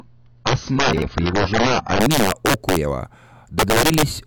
Асмаев и его жена Амина Окуева договорились